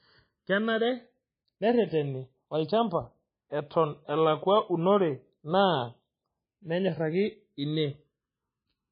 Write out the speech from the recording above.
Kenare nereteni olchaba Eton elakwa unore naa nenyoraki ine